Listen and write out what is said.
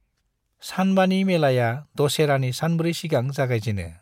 सानबानि मेलाया दसेरानि सानब्रै सिगां जागायजेनो।